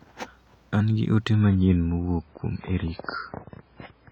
An gi ote manyien mowuok kuom Eric.